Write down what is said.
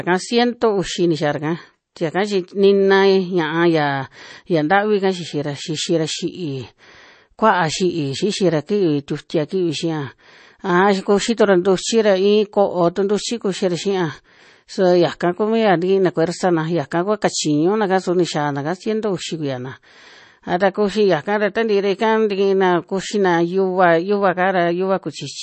ciento uvi ni xiara'ka, teaka chi nina ña'a ya, ya ntavi'ka xixira, xixira xi'í kuaa xi'í xixira, kivi tiutia kivi xiia, aja kuxi tura ntuchi ra iin ko'o tu ntuchi kuxira xia, su yaka kuu miya tikina kuersana, yaka kua kachiñuna'ka su ni xiana cieto uxi kuiyana, a ta kuxi yaka ra ta ntii ra, ika tikina kuxina yuva, yuva'ka ra, yuva kuchichi'ka